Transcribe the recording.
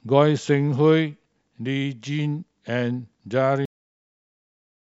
Goi Seng Hui Lee Tjin and Zarinah